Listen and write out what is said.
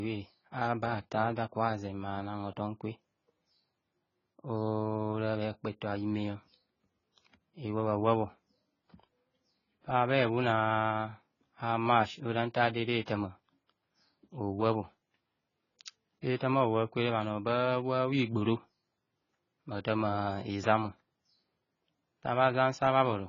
lbheu abe asa dor aka bhazeu mma bhaneng hotom kwe so ora ekpeto a'ime ewab a wab ara bha ehun hun a’ mas ora nta ado ere tama howab setama howab kwe bhano babha wab bha mgboro atama izam zabha zam sa bha bhoro